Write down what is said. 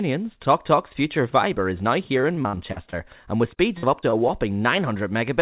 Mancunians, TalkTalk's future fibre is now here in Manchester, and with speeds of up to a whopping 900 megabits